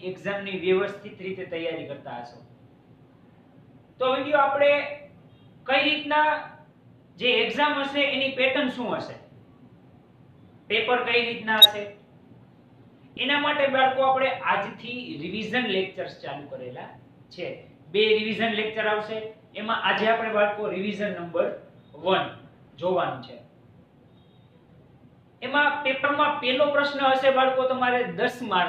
exam ની વ્યવસ્થિત રીતે તૈયારી કરતા હશો તો વિડીયો આપણે કઈ રીતના જે એક્ઝામ હશે એની પેટર્ન શું હશે પેપર કઈ રીતના હશે એના માટે બાળકો આપણે આજથી રિવિઝન લેક્ચર્સ ચાલુ કરેલા છે બે રિવિઝન લેક્ચર આવશે એમાં આજે આપણે બાળકો રિવિઝન નંબર 1 જોવાનું છે એમાં પેપરમાં પહેલો પ્રશ્ન હશે બાળકો તમારે 10